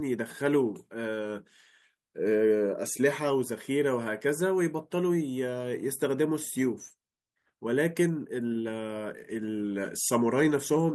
يدخلوا آه، آه، اسلحه وذخيره وهكذا ويبطلوا ي... يستخدموا السيوف ولكن ال... ال- الساموراي نفسهم